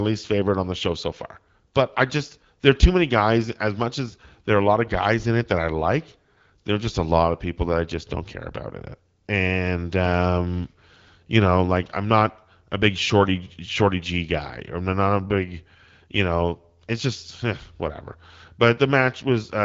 least favorite on the show so far. But I just there are too many guys. As much as there are a lot of guys in it that I like, there are just a lot of people that I just don't care about in it. And um, you know, like I'm not a big shorty shorty G guy. I'm not a big, you know, it's just eh, whatever. But the match was